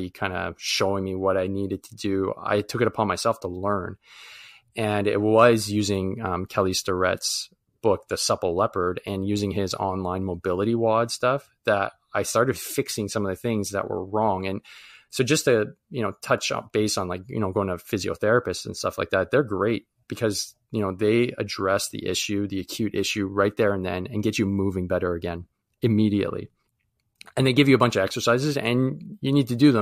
kind of showing me what I needed to do. I took it upon myself to learn. And it was using um, Kelly Starrett's book, The Supple Leopard, and using his online MobilityWOD stuff that I started fixing some of the things that were wrong. And so just to, you know, touch up based on like, you know, going to physiotherapists and stuff like that, they're great because, you know, they address the issue, the acute issue right there and then and get you moving better again immediately and they give you a bunch of exercises and you need to do them